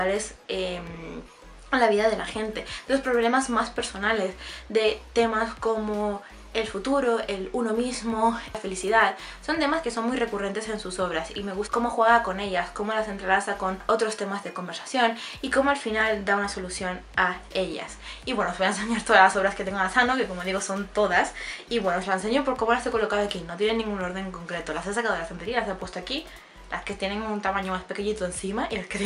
actuales. Em, en la vida de la gente, los problemas más personales, de temas como el futuro, el uno mismo, la felicidad, son temas que son muy recurrentes en sus obras y me gusta cómo juega con ellas, cómo las entrelaza con otros temas de conversación y cómo al final da una solución a ellas. Y bueno, os voy a enseñar todas las obras que tengo de Asano, que como digo son todas, y bueno, os las enseño por cómo las he colocado aquí, no tienen ningún orden concreto, las he sacado de la estantería, las he puesto aquí, las que tienen un tamaño más pequeñito encima y las que